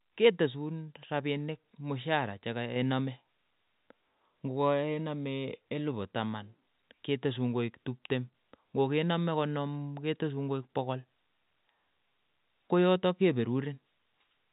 ketesuun rapinik mushara chakee name, ngoainame elipu taman, ketesun koek tuptem, ng'okename konom. ketesun koek pogol. koyotok ke perurin.